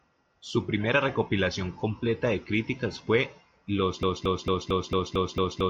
Su primera recopilación completa de críticas fue "Los